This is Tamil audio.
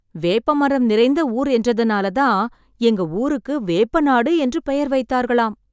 வேப்பமரம் நிறைந்த ஊர் என்றனால தான், எங்க ஊருக்கு வேப்பநாடு என்று பெயர் வைத்தார்களாம்.